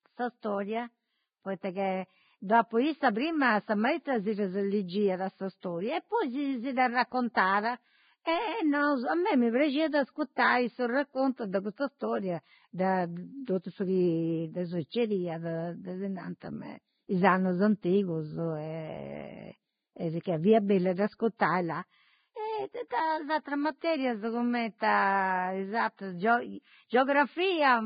sa storia poita ca prima sa maistra si ddas ligiat sa storia e poi si si dda raccontat. E nosu a mei mi praxiat ascurtai su raccontu de custa storia de totu su chi sucediat, tesinanta me is annus antigus e sicchè fiat bellu a dd' ascurtai, là. Is ateras materias cumenti is ateras, geo geografia